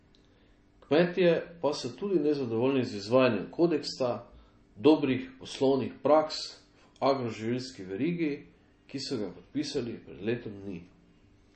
Kmetje pa so tudi nezadovoljni z izvajanjem kodeksa dobrih poslovnih praks v agroživilski verigi, ki so ga podpisali pred letom dni.